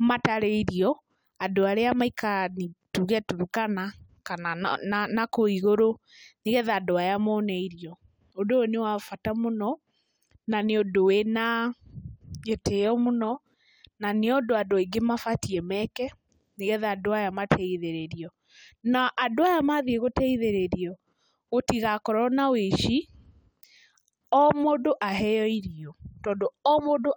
matarĩ irio, andũ aria maikaraga tuge Turkana kana nakũu igũrũ, nĩgetha andũ aya mone irio. Ũndũ ũyũ nĩ wa bata mũno, na nĩ ũndũ wĩna gĩtĩo mũno, na ni ũndũ andũ aingĩ mabatiĩ meke, nĩgetha andũ aya mateithĩrĩrio na andũ aya mathiĩ gũteithĩrĩrio, gũtigakorwo na wĩici, o mũndu aheyo irio, tondũ o mũndũ